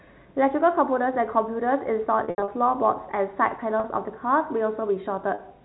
electrical components and computers installed in the floorboards and side panels of the cars may also be shorted